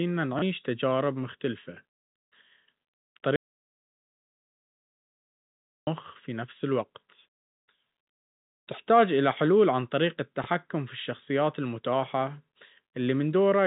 نعيش تجارب مختلفة بطريقة المخ في نفس الوقت وتحتاج الى حلول عن طريق التجكم في الشخصيات المتاحة اللي من دوره